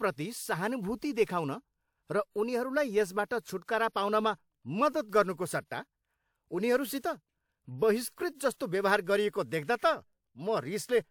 सहानुभूति देखाउन र उनीहरूलाई यसबाट छुटकारा पाउनमा मद्दत गर्नुको सट्टा उनीहरूसित बहिष्कृत जस्तो व्यवहार गरिएको देख्दा त म रिसले